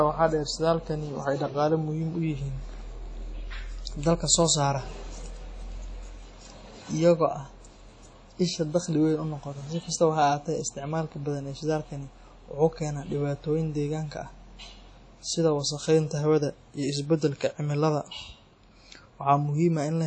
waxaa dheer, shidaalkaan waxay dhaqaale muhiim ah u yihiin dalalka soo saara, iyaga oo ah isha dakhli weyn u noqota. Si kastaba ha ahaatee, isticmaalka badan ee shidaalkaan wuxuu keenaa dhibaatooyin deegaanka ah sida wasakheynta hawada iyo isbedelka cimilada. Waxaa muhiim ah in la